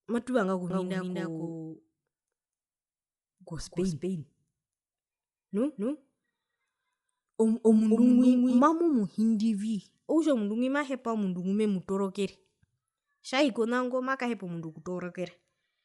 ko spain nu o omundu ngwi mamu muhindi vii tjai konago makahepa omundu okutorokera